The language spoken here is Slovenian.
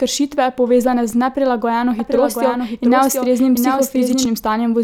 kršitve, povezane z neprilagojeno hitrostjo in neustreznim psihofizičnim stanjem